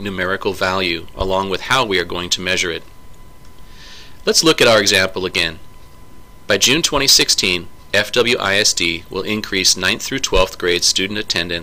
numerical value along with how we are going to measure it. Let's look at our example again. By June 2016, FWISD will increase 9th through 12th grade student attendance